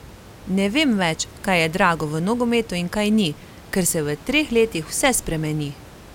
Ne vem več, kaj je drago v nogometu in kaj ni, ker se v treh letih vse spremeni.